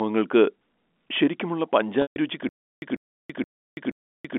വിഭവങ്ങൾക്ക് ശരിക്കുമുള്ള പഞ്ചാബി രുചി